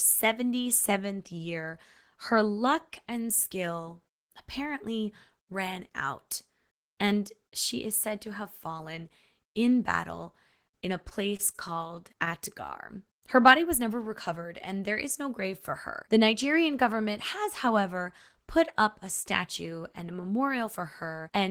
77th year, her luck and skill apparently ran out, and she is said to have fallen in battle in a place called Atagar. Her body was never recovered, and there is no grave for her. The Nigerian government has, however, put up a statue and a memorial for her,